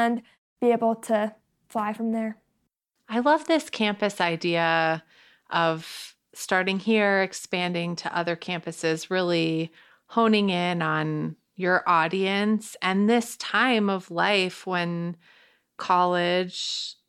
be able to fly from there. I love this campus idea of starting here, expanding to other campuses, really honing in on your audience and this time of life when college